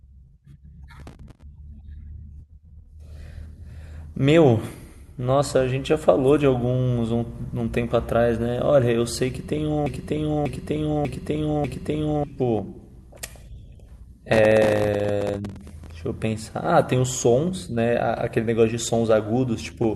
Meu, nossa, a gente já falou de alguns um, um tempo atrás, né? Olha, eu sei que tem tipo. É, Deixa eu pensar. Ah, tem os sons, né? A- Aquele negócio de sons agudos, tipo